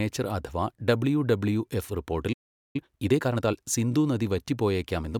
nature അഥവാ WWF റിപ്പോർട്ടിൽ ഇതേ കാരണത്താൽ സിന്ധു നദി വറ്റിപ്പോയേക്കാമെന്ന്